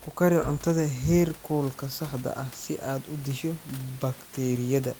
Ku kari cuntada heerkulka saxda ah si aad u disho bakteeriyada.